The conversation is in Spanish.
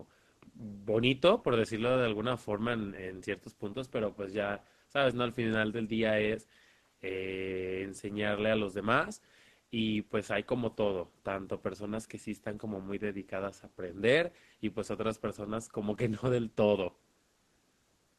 bonito, por decirlo de alguna forma, en, en ciertos puntos, pero pues ya, sabes, ¿no? Al final del día es eh, enseñarle a los demás y pues hay como todo, tanto personas que sí están como muy dedicadas a aprender y pues otras personas como que no del todo.